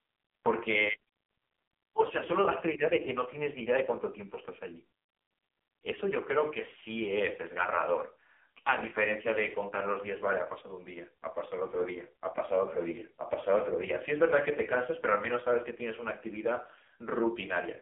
Porque, o sea, solo hazte la idea de que no tienes ni idea de cuánto tiempo estás allí. Eso yo creo que sí es desgarrador. A diferencia de contar los días, vale, ha pasado un día, ha pasado otro día, ha pasado otro día, ha pasado otro día. Sí es verdad que te cansas, pero al menos sabes que tienes una actividad rutinaria,